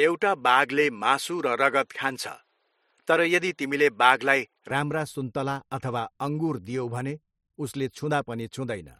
एउटा बाघले मासु र रगत खान्छ तर यदि तिमीले बाघलाई राम्रा सुन्तला अथवा अङ्गुर दियौ भने उसले छुँदा पनि छुँदैन।